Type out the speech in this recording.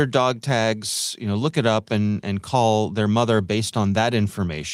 dog tags, you know, look it up, and and call their mother based on that information.